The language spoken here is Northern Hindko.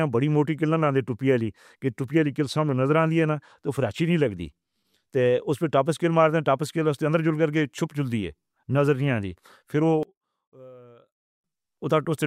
ہن۔ وݙی موٹی کلاں آندیاں ٹوپی والی۔ کی ٹوپی والی کل سمندر نظر آندی اے نا۔ تاں فیر چنگی نئیں لڳدی تاں اوس تے ٹاپ سکل مارݙے، ٹاپ سکل اوسدی اندر جُل کے لُک ویندی اے۔ نظر نئیں آندی۔ فیر اوہ اتے